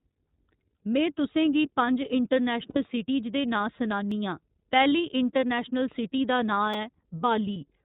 में तुसें गी पंज इंटरनेशनल सिटीज दे नांऽ सुनान्नी आं पैहली इंटरनेशनल सिटी दा नांऽ ऐ बाली